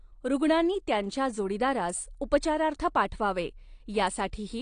रुग्णांनी त्यांच्या जोडीदारास उपचारार्थ पाठवावे यासाठीही